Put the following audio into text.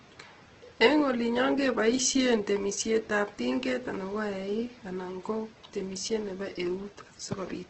En olinyon keboisien temietab tinget ana ko eik anan kotemisiet nebo eut sikobit